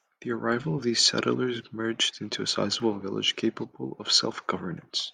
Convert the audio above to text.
The arrival of these settlers merged into a sizable village capable of self- governance.